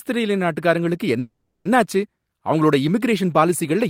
ஆஸ்திரேலிய நாட்டுக்காரங்களுக்கு என்னாச்சு? அவங்களோட இமிகிரேஷன் பாலிசிகள்ல